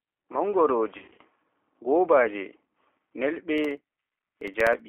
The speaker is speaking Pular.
mangoroje, gobaaje, nelɓe jaaɓe